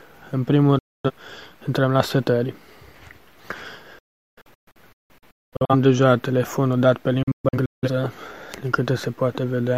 În primul intrăm la setări. Eu am deja telefonul dat pe limba engleză, din câte se poate vedea,